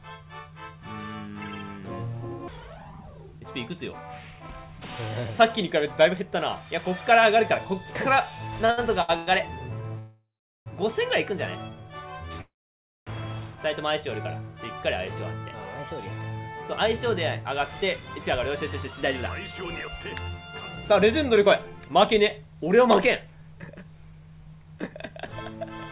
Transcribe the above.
いくつよさっきに比べてだいぶ減ったないやこっから上がるからこっからなんとか上がれ5000ぐらいいくんじゃない2人とも相性あるからしっかり相性あってあ相性でそう相性で上がって HP 上がるよしよしよし大丈夫だ相性によってさあレジェンドに来い負けね俺は負けん